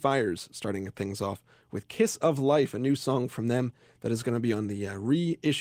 Fires starting things off with Kiss of Life, a new song from them that is going to be on the uh, reissued